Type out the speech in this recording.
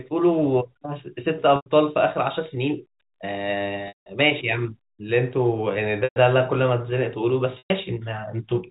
بتقولوا س- ست ابطال في اخر عشر سنين أه ماشي يا عم اللي انتوا يعني ده ده اللي كل ما تتزنق تقولوا بس ماشي ما انتوا